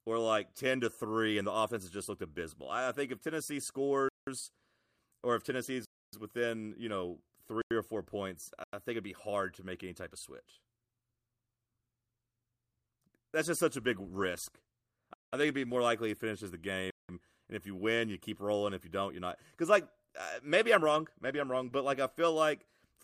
or like ten to three, and the offense has just looked abysmal. I, I think if Tennessee scores, or if Tennessee's within you know three or four points, I think it'd be hard to make any type of switch that's just such a big risk. I think it'd be more likely he finishes the game, and if you win, you keep rolling. If you don't, you're not. Because like uh, maybe I'm wrong, maybe I'm wrong, but like I feel like